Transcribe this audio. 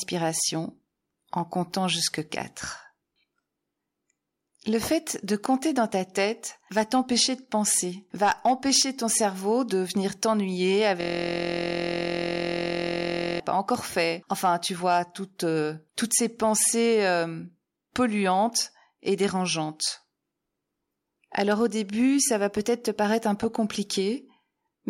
respiration en comptant jusque 4. Le fait de compter dans ta tête va t'empêcher de penser, va empêcher ton cerveau de venir t'ennuyer avec pas encore fait. Enfin, tu vois, toutes, euh, toutes ces pensées euh, polluantes et dérangeantes. Alors au début, ça va peut-être te paraître un peu compliqué,